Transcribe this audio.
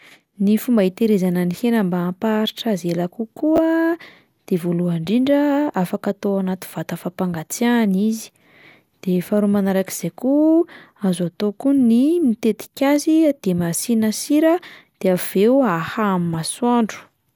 Ny fomba hitahirizana ny hena mba hampaharitra azy ela kokoa de voalohany indrindra afaka atao anaty vata fampangatsiahana izy, de faharoa manarak'izay koa azo atao koa ny mitetika azy de m- asiana sira de avy eo ahaha amin'ny masoandro.